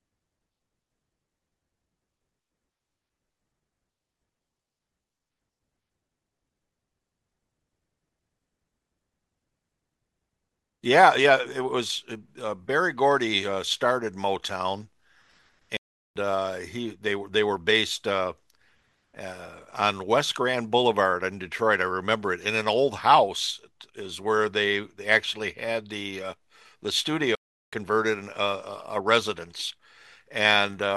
Yeah, yeah. It was uh, uh, Barry Gordy uh, started Motown, uh, he they were they were based uh, uh, on West Grand Boulevard in Detroit. I remember it. In an old house is where they, they actually had the uh, the studios. converted an, a- a residence, and